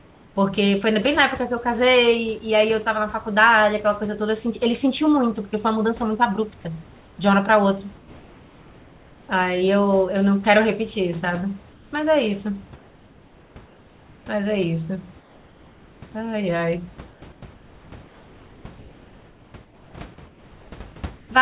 Porque foi bem na época que eu casei, e aí eu tava na faculdade, aquela coisa toda. Eu senti, ele sentiu muito, porque foi uma mudança muito abrupta, de uma hora pra outra. Aí eu, eu não quero repetir, sabe? Mas é isso, mas é isso. Ai, ai. Vá